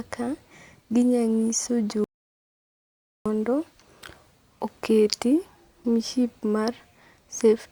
kaka ginya nyiso mondo oketi mship mar safety